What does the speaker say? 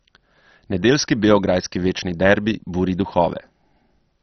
Nedeljski beograjski večni derbi buri duhove.